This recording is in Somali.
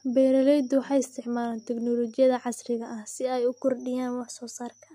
Beeraleydu waxay isticmaalaan tignoolajiyada casriga ah si ay u kordhiyaan wax soo saarka.